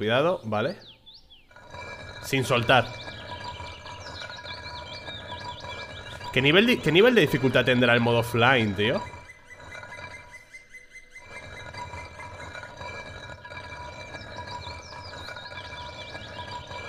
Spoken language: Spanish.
cuidado, vale Sin soltar ¿Qué nivel, de, ¿Qué nivel de dificultad tendrá el modo offline, tío?